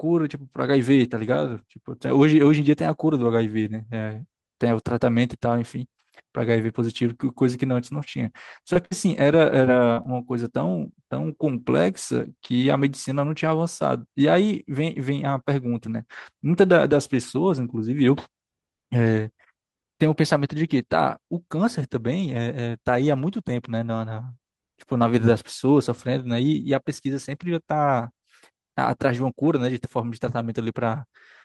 cura, tipo, pro HIV, tá ligado? Tipo, até hoje, hoje em dia tem a cura do HIV, né? É, tem o tratamento e tal, enfim, para HIV positivo, que- coisa que não, antes não tinha. Só que, assim, era, era uma coisa tão, tão complexa que a medicina não tinha avançado. E aí vem, vem a pergunta, né? Muitas da- das pessoas, inclusive eu, é, tem o pensamento de que, tá, o câncer também é, é, tá aí há muito tempo, né? Na, na- tipo, na vida das pessoas, sofrendo, né? E, e a pesquisa sempre já tá atrás de uma cura, né, de forma de tratamento ali para